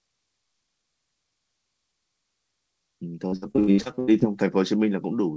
Ừ. thôi sao tôi nghĩ chắc đi trong thành phố Hồ Chí Minh là cũng đủ